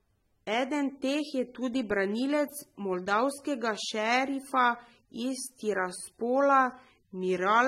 Eden teh je tudi branilec moldavskega Šerifa iz Tiraspola Miral